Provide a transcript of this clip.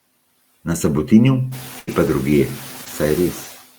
Na Sabotinu, kje pa drugje, saj res.